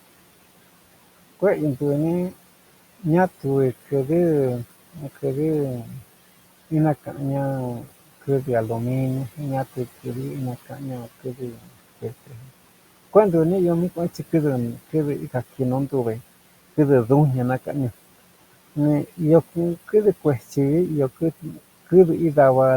Kuéꞌe intuīne ñátuv kɨ̄dɨ́n kɨ̄dɨ́ inákaꞌan ñá kɨdɨ alūminiu é ñá tu kɨdɨ inakaꞌan ña kɨdɨ peltriane kuéꞌe ntuvīne io mí kueꞌen ti kɨ́dɨ kɨdɨ íka kii nu ntúve kɨdɨ dú ña nákāꞌan ña ne īō kɨdɨ kuethī vi iō kɨdɨ i dava